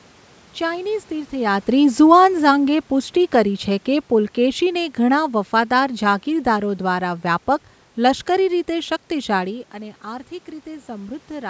Chinese તીર્થયાત્રી ઝુઆનઝાંગે પુષ્ટિ કરી છે કે પુલકેશીને ઘણા વફાદાર જાગીરદારો દ્વારા વ્યાપક, લશ્કરી રીતે શક્તિશાળી અને આર્થિક રીતે સમૃદ્ધ